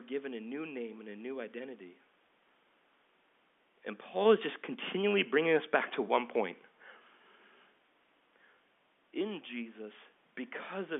given a new name and a new identity. And Paul is just continually bringing us back to one point. In Jesus, because of